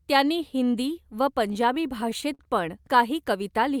त्यांनी हिंदी व पंजाबी भाषेत पण काही कविता